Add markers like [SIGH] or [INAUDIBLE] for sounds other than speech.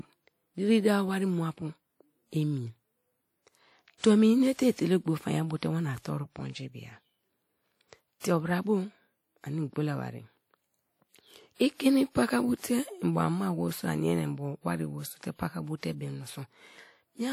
diri dawo wari mu apu emi. [HESITATION] tomi i nate etela gbo fanya bote. Wana toru poonji bia, tobara bo ani en gbola bare-a. I keni pakabote mbo ama weriso te ania nia mbo wari weriso te weriso te beem menso